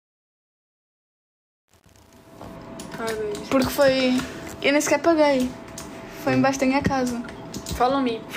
cores? Porque foi. Eu nem sequer paguei. Foi embaixo da minha casa. Follow me. Foi